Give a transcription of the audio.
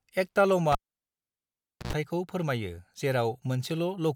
एकतालमआ जथायखौ फोरमायो जेराव मोनसेल'